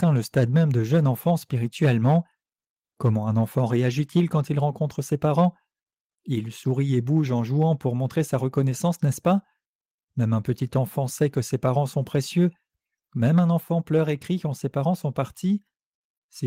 le stade même de jeune enfant spirituellement. Comment un enfant réagit-il quand il rencontre ses parents Il sourit et bouge en jouant pour montrer sa reconnaissance, n'est-ce pas Même un petit enfant sait que ses parents sont précieux. Même un enfant pleure et crie quand ses parents sont partis. Si